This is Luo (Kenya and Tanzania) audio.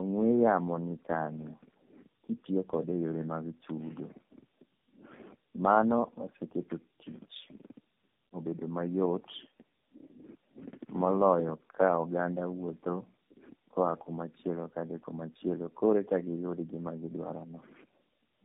ong'we yamo ni kanyo kitiyo kode e yore mag chudo. Mano oseketo tich obedo mayot moloyo ka oganda wuotho koa kuma chielo kadhi kuma chielo koro eka giyud gima gidwaro no.